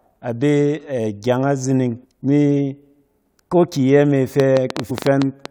Abe agyeng’azining ni koki iyɛ me ifi kufɛn